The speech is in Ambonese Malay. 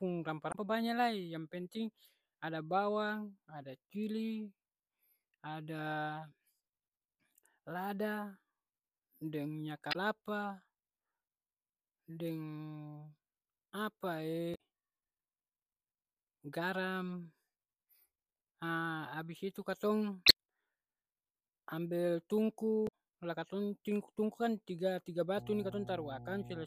pung rampa-rampa banya lai. Yang penting ada bawang, ada cili, ada lada, deng minya kalapa, deng apa ee, garam. Haa abis itu katong ambel tungku la katong tung tungku kan tiga, tiga batu ni katong taru akang